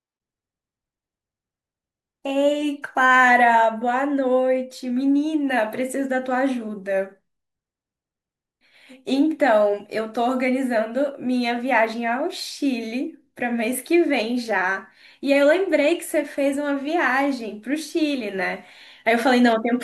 Ei, Clara, boa noite. Menina, preciso da tua ajuda. Então, eu tô organizando minha viagem ao Chile para mês que vem já. E aí eu lembrei que você fez uma viagem pro Chile, né? Aí eu falei, não, eu tenho que